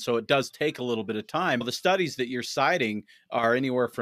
so it does take a little bit of time. The studies that you're citing are anywhere from